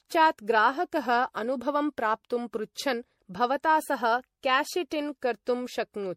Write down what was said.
पश्चात्, ग्राहकः अनुभवं प्राप्तुं पृच्छन् भवता सह काश् इट् इन् कर्तुं शक्नोति।